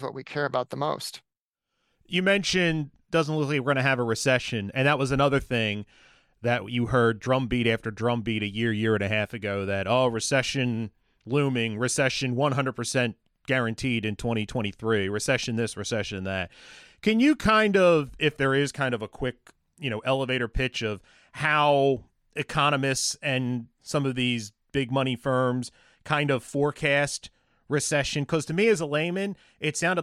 what we care about the most. You mentioned doesn't look like we're going to have a recession, and that was another thing that you heard drumbeat after drumbeat a year, year and a half ago that oh, recession looming, recession 100% guaranteed in 2023, recession this, recession that. Can you kind of, if there is kind of a quick you know elevator pitch of how economists and some of these big money firms kind of forecast recession because to me as a layman it sounded